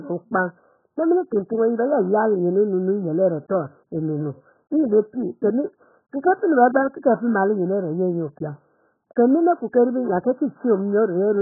a're ogbang, be yalyal yin e'nu a're toh e'nu nu k be fe le begbalo, kibe fe mulo yin ayi yin ofia kenen aku keri binyiam kechi chi ome ke